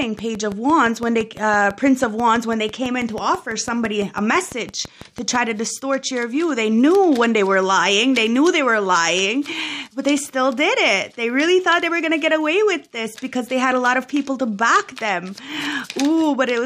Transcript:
Page of Wands when they, uh, Prince of Wands, when they came in to offer somebody a message to try to distort your view. They knew when they were lying. They knew they were lying, but they still did it. They really thought they were going to get away with this because they had a lot of people to back them. Ooh, but it